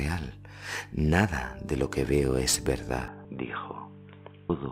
real. Nada de lo que veo es verdad, dijo. Todo